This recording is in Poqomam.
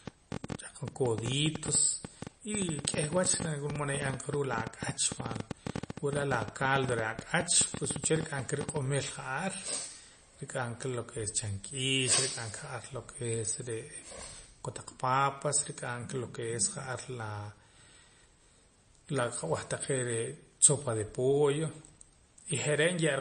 Ch'ahqon coditos y k'eh wach wila mood naye'eem qa ruu' la ak'ach va wula la caldo reh ak'ach pues wuch'e ruk'aman ka ruq'omil ja'ar rik'am ka lo ke es la chamk'iix ja'ar lo ke es re' kotaq paapas rik'am ka lo ke es ja'ar laa qa'b'eh taqee' la sopa de pollo y je're' nye'ra